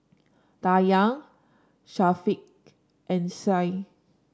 Dayang Syafiqah and Syed